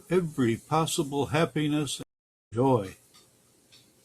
every possible happiness joy.